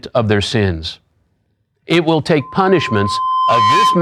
of their sins. It will take punishments of this